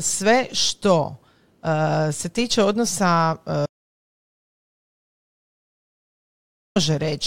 sve što e, se tiče odnosa može reći